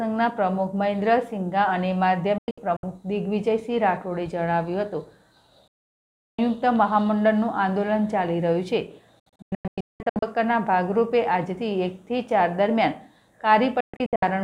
સંઘના પ્રમુખ મહેન્દ્ર સિંઘા અને માધ્યમિક પ્રમુખ દિગ્વિજયસિંહ રાઠોડે જણાવ્યું હતું સંયુક્ત મહામંડળનું આંદોલન ચાલી રહ્યું છે જેના બીજા તબક્કાના ભાગરૂપે આજથી એકથી ચાર દરમિયાન કારીપટ્ટી ધારણ